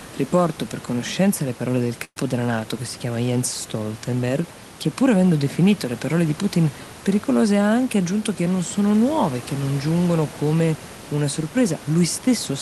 riporto per conoscenza le parole del capo della Nato, che si chiama Jens Stoltenberg, che pur avendo definito le parole di Putin pericolose ha anche aggiunto che non sono nuove, che non giungono come una sorpresa. Lui stesso